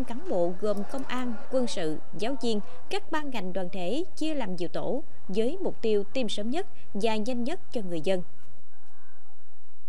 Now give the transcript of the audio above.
cán bộ gồm công an, quân sự, giáo viên, các ban ngành đoàn thể chia làm nhiều tổ với mục tiêu tiêm sớm nhất và nhanh nhất cho người dân.